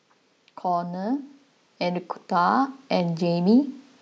Conner Enriqueta and Jaimee